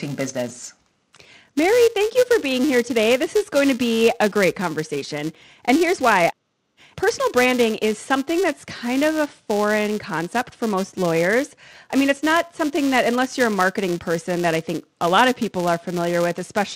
business. Mary, thank you for being here today. This is going to be a great conversation. And here's why Personal branding is something that's kind of a foreign concept for most lawyers. I mean, it's not something that, unless you're a marketing person, that I think a lot of people are familiar with,